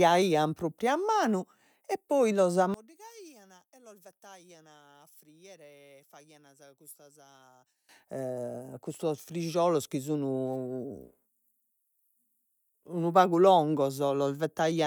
cariaian propriu a manu e poi los ammoddigaian e los bettaian a friere, faghian sa custas e custos frisciolos chi unu pagu longos los bettaian